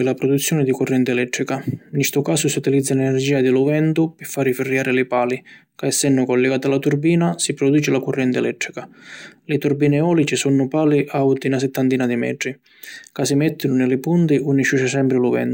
la produzioni di currenti elettrica. Ni ‘stu casu si utilizza l’energia di lu ventu pi fari firriari li pali ca essennu colleati a la turbina si produci la currenti elettrica. Li turbini eolici sunnu pali auti na sittantina di metri, ca si mettinu ni li punti unni ciuscia sempri lu ventu.